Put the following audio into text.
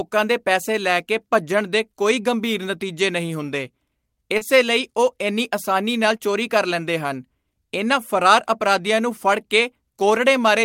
ਲੋਕਾਂ ਦੇ ਪੈਸੇ ਲੈ ਕੇ ਭੱਜਣ ਦੇ ਕੋਈ ਗੰਭੀਰ ਨਤੀਜੇ ਨਹੀਂ ਹੁੰਦੇ , ਇਸੇ ਲਈ ਉਹ ਇੰਨੀ ਅਸਾਨੀ ਨਾਲ ਚੋਰੀ ਕਰ ਲੈਂਦੇ ਹਨ ਇਨ੍ਹਾਂ ਫਰਾਰ ਅਪਰਾਧੀਆਂ ਨੂੰ ਫੜ ਕੇ ਕੋਰਡੇ ਮਾਰੇ